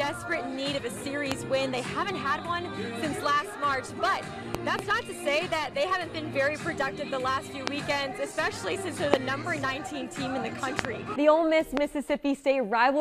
desperate need of a series win. They haven't had one since last March, but that's not to say that they haven't been very productive the last few weekends, especially since they're the number 19 team in the country. The Ole Miss Mississippi State rivalry